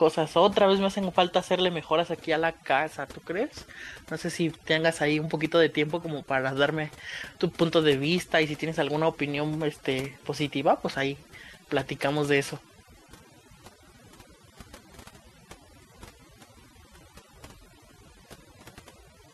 cosas. Otra vez me hacen falta hacerle mejoras aquí a la casa, ¿tú crees? No sé si tengas ahí un poquito de tiempo como para darme tu punto de vista y si tienes alguna opinión, este, positiva, pues ahí platicamos de eso.